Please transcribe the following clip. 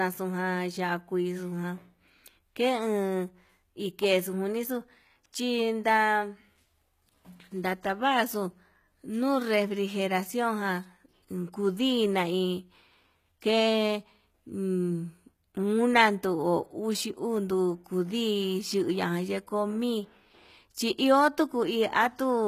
ján ya'á kuiixon, ke uun ikenixu chinda ndatavaxu nuu refrijeración jan kudina hí kee uun unan duu uxi uu nduku ndixheyuya komi, chi iho yuku hi iho atuu